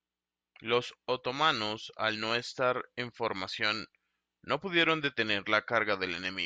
Los otomanos, al no estar en formación, no pudieron detener la carga del enemigo.